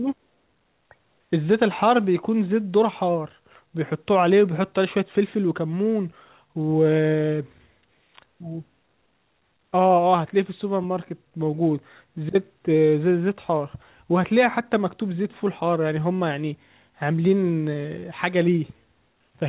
الزيت الحار بيكون زيت ذرة حار بيحطوه عليه وبيحطوا عليه شوية فلفل وكمون و اه اه هتلاقيه في السوبر ماركت موجود زيت آه، زيت, زيت حار وهتلاقي حتى مكتوب زيت فول حار يعني هم يعني عاملين آه، حاجة ليه